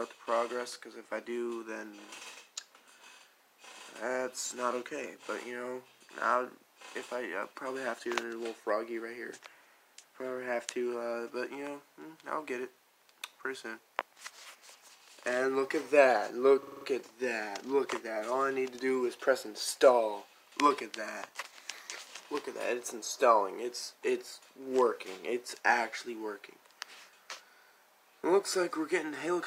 the progress, because if I do, then that's not okay. But, you know, now if I uh, probably have to, there's a little froggy right here. Probably have to, uh, but, you know, mm, I'll get it pretty soon. And look at that, look at that, look at that. All I need to do is press install. Look at that. Look at that, it's installing. It's it's working. It's actually working. It looks like we're getting Halo